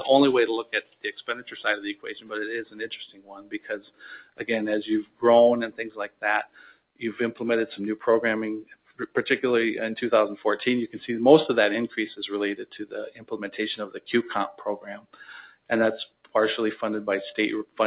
only way to look at the expenditure side of the equation, but it is an interesting one because, again, as you've grown and things like that, you've implemented some new programming particularly in 2014, you can see most of that increase is related to the implementation of the QComp program. And that's partially funded by state